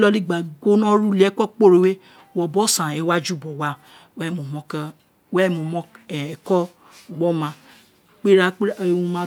inoli gin wo no re ulieko kporo woo biri osan owun re wa ju bo wa, were mu eko gbe oma kpria kpira orun me